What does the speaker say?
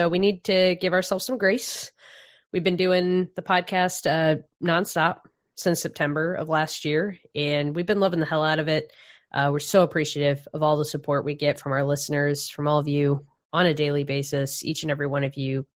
we need to give ourselves some grace We've been doing the podcast uh, nonstop since September of last year, and we've been loving the hell out of it. Uh, we're so appreciative of all the support we get from our listeners, from all of you on a daily basis. Each and every one of you